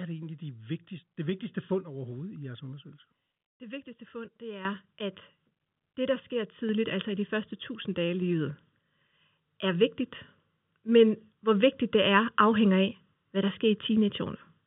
det egentlig de vigtigste, det vigtigste fund overhovedet i jeres undersøgelse? Det vigtigste fund, det er, at det, der sker tidligt, altså i de første 1000 dage i livet, er vigtigt, men hvor vigtigt det er, afhænger af, hvad der sker i teenageårene.